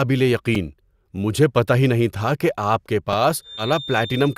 یقین! مجھے پتہ ہی نہیں تھا کہ آپ کے پاس والا پلاٹینم